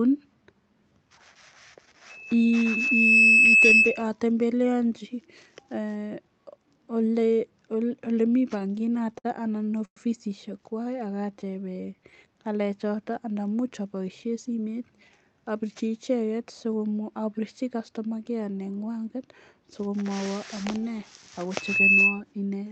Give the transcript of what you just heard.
atembeleanchi olemi bankit nootok anan ofisishek kwai akatebe ng'alek chootok ana much aboisie simet apirchi icheget, sikomwo, apirchi customer care neng'wang'et sikomwoiwo amune akochekenwa ine